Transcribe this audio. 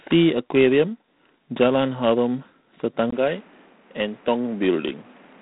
Sea Aquarium Jalan Harom Setangkai and Tong Building